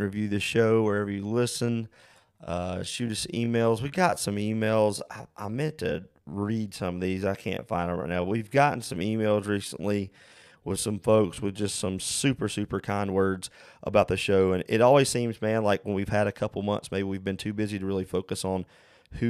review the show wherever you listen. Uh, shoot us emails. We got some emails. I, I, meant to read some of these. I can't find them right now. We've gotten some emails recently with some folks with just some super, super kind words about the show. And it always seems, man, like when we've had a couple months, maybe we've been too busy to really focus on